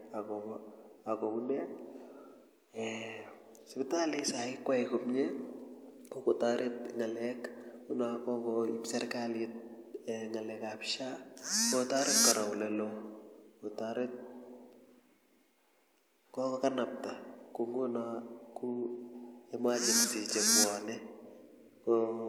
akobo akounee eeh sipitali saa hii koae komie kokotoret ngalek nguno kokoib serikalit eeh ngalekab sha kokotoret kora olelo kotoret kokokanapta kou nguno kou emergency chebwone